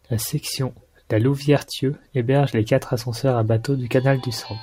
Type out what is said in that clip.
La section La Louvière-Thieu héberge les quatre ascenseurs à bateaux du Canal du Centre.